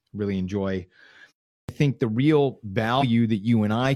Really enjoy. think the real value that you and I